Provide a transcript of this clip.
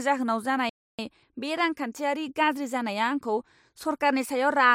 जाहोनाव जानाय बे रांखान्थियारि गाज्रि जानाया आंखौ सरकारनि सायाव